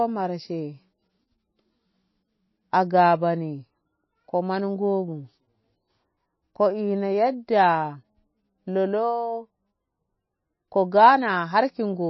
marshe a ga bani ko mani gobu ko ina yadda lolo ko gana har ngo